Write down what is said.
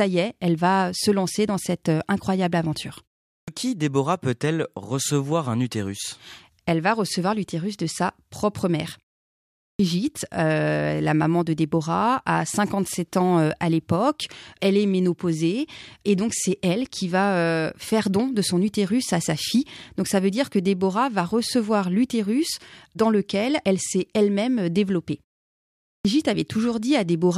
y est, elle va se lancer dans cette incroyable aventure. qui Déborah peut-elle recevoir un utérus Elle va recevoir l'utérus de sa propre mère. Brigitte, euh, la maman de Déborah, a 57 ans euh, à l'époque. Elle est ménopausée et donc c'est elle qui va euh, faire don de son utérus à sa fille. Donc ça veut dire que Déborah va recevoir l'utérus dans lequel elle s'est elle-même développée. Brigitte avait toujours dit à Déborah